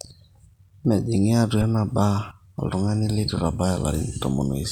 meejingi atua ena bar oltungani leitu eitabaiki larin tomon oisiet